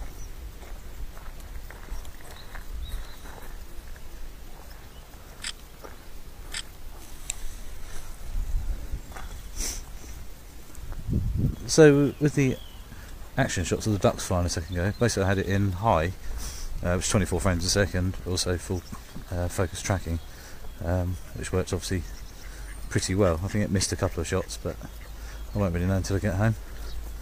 so with the action shots of the ducks flying a second ago, basically I had it in high, uh, which is 24 frames a second, also full uh, focus tracking, um, which works obviously pretty well. I think it missed a couple of shots, but I won't really know until I get home.